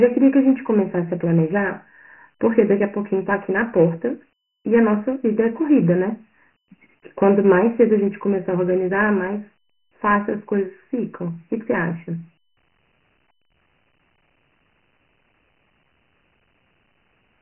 já queria que a gente começasse a planejar, porque daqui a pouquinho tá aqui na porta e a nossa vida é corrida, né? Acho Que Quando mais cedo a gente começar a organizar, mais fácil as coisas ficam. O que que você acha?